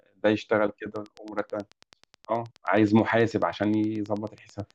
ده يشتغل كده ومرتب اه عايز محاسب عشان يظبط الحساب